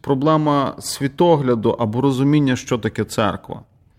проблема світогляду або розуміння, що таке церква.